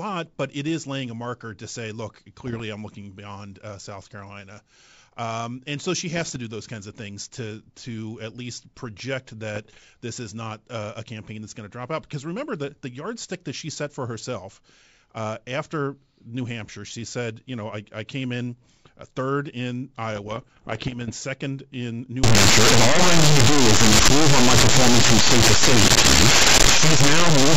lot, but it is laying a marker to say, look, clearly I'm looking beyond uh, South Carolina. Um, and so she has to do those kinds of things to to at least project that this is not uh, a campaign that's going to drop out. Because remember the the yardstick that she set for herself uh, after New Hampshire, she said, you know, I, I came in uh, third in Iowa, I came in second in New Hampshire, and all I need to do is improve on my performance from state to state. Mm-hmm She's now moving